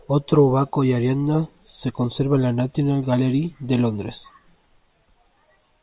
Otro "Baco y Ariadna" se conserva en la National Gallery de Londres.